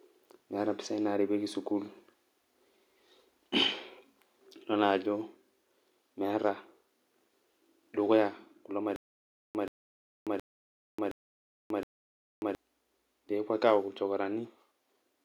meeta impisai narepeki sukuul, idol naajo meeta dukuya kulo mareita, pepuo ake aaku ilchokorani,